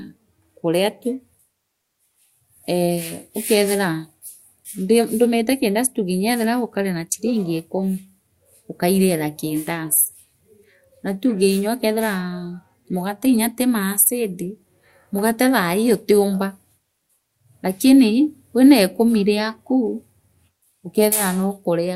kuria tu ee ukethire ndi ndumite kindansi tuuge ngethira ngukari na shilingi ikumi ukairira kindansi naa tungee inyookethiraa mugate nya ti maacid muigate utiumba lakini wiina ikumi naku ukeethira nukuna